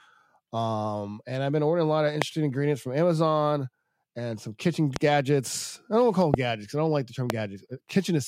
Um, and I've been ordering a lot of interesting ingredients from Amazon and some kitchen gadgets. I don't call them gadgets. I don't like the term gadgets. Uh, kitchen